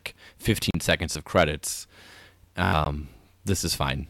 like 15 seconds of credits, um, this is fine.